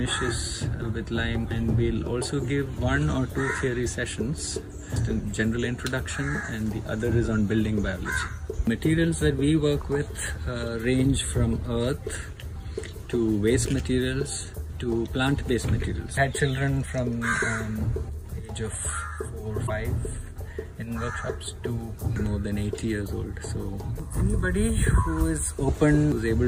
finishes uh, with lime and we'll also give one or two theory sessions, general introduction and the other is on building biology. Materials that we work with uh, range from earth to waste materials to plant-based materials. I had children from um, age of 4 or 5 in workshops to more than 80 years old. So anybody who is open, who's able